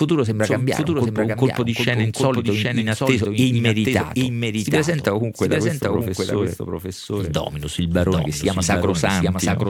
Il suo futuro sembra cambiare, un colpo, un colpo di scena insolito, inatteso e immeritato. Si presenta comunque da questo professore, il Dominus, il barone che si chiama